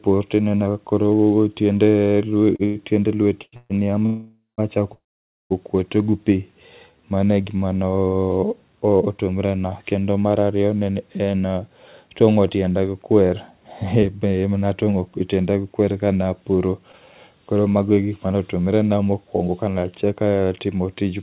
pur tineno ka tiende lweti ni ema chako kuot gi pi. Mane gima no otumre na, kendo marariyo nene en tong'o tienda gu kwer. Be emanatong'o tienda gi kwer ka na puro. Koro mago e gikma notumre na mokwongo kanachaka timo tij